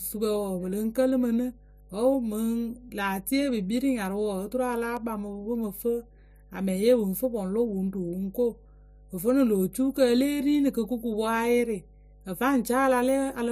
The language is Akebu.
osusupǝ wɔɔ pǝ lǝŋ kǝlɨ mǝ nɨ. Wǝ́ mǝŋ laatie pǝ kpii rǝ nyarʊ wǝǝ oturu a láa kpaŋ mǝ pɨ pɨ mǝ fǝ amɛŋye pǝ ŋ fǝ pǝ ŋ lʊ pǝ ŋ ruu pǝ ŋ ko vǝnɨ lô cuukǝ e lée roni kɨ kɨ kɨpŋ a yɩrɩ a faŋ caa a la lɛ a